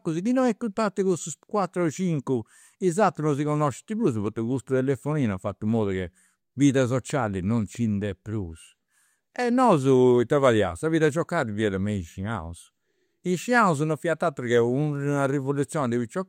si chi noi a parti cussus cuatru o cincu, is aturus non si connoscint prus poita custu telefoninu at fatu in modu chi vida sociali non nci nd'est prus. E nosu ita fadiaus, sa vida sociali fiat me i' bixinaus, i' 'ixinaus non fiant aturu chi una rivoluzioni de